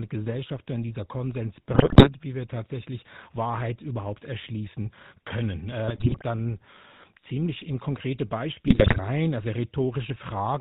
Gesellschaft, wenn dieser Konsens bröckelt, wie wir tatsächlich Wahrheit überhaupt erschließen können. Äh, geht dann ziemlich in konkrete Beispiele rein, also rhetorische Fragen,